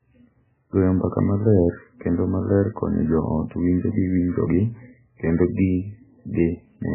Goyo mbaka maler kendo maler konyo jo ot winjo ni winjogi kendo gin gi